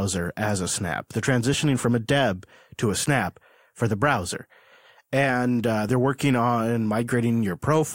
browser as a snap. They're transitioning from a deb to a snap for the browser and uh, they're working on migrating your